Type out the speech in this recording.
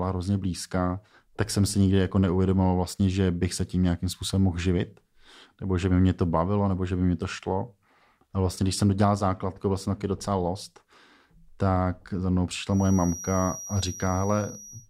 hrozně blízká, tak jsem si nikdy jako neuvědomoval vlastně, že bych se tím nějakým způsobem mohl živit, nebo že by mě to bavilo, nebo že by mě to šlo. A vlastně, když jsem dodělal základku, byl jsem taky docela lost, tak za mnou přišla moje mamka a říká, ale